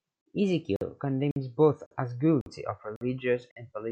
Ezekiel condemns both as guilty of religious and political